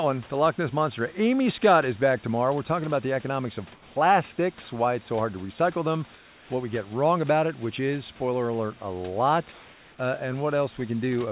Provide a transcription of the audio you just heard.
one. The Loch Ness Monster. Amy Scott is back tomorrow. We're talking about the economics of plastics, why it's so hard to recycle them, what we get wrong about it, which is spoiler alert a lot. Uh, and what else we can do